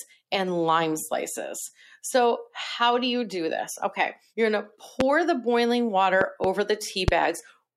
and lime slices. So, how do you do this? Okay, you're going to pour the boiling water over the tea bags